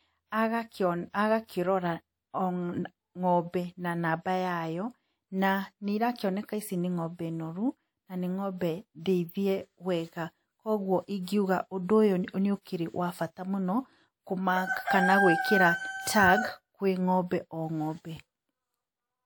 agakĩrora ng'ombe na namba yayo na nĩ irakĩoneka ici nĩ ng'ombe noru na níĩng'ombe ndĩithie wega kwa ũgũo ingiuga ũndũ ũyũ nĩ ũkĩrĩ wa bata mũno kũ mark kana gwĩkĩra tag kwĩ ng'ombe o ng'ombee.